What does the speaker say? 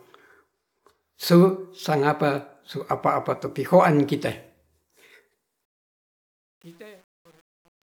su sangapa su apa-apa tu pihoan kite, kite ore tomu